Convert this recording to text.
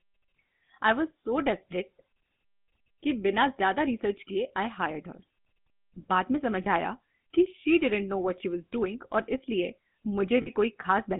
I was so desperate कि बिना ज्यादा रिसर्च किए आई हायर्ड हर बाद में समझ आया कि she didn't know what she was doing और इसलिए मुझे कोई खास